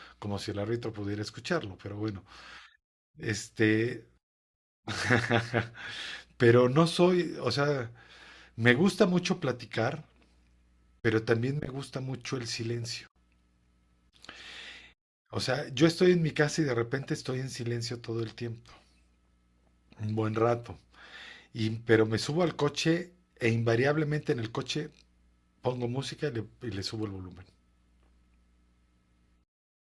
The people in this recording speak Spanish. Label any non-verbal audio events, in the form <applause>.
como si el árbitro pudiera escucharlo, pero bueno. Este, <laughs> pero no soy, o sea, me gusta mucho platicar, pero también me gusta mucho el silencio. O sea, yo estoy en mi casa y de repente estoy en silencio todo el tiempo, un buen rato. Y, pero me subo al coche e invariablemente en el coche pongo música y le, y le subo el volumen.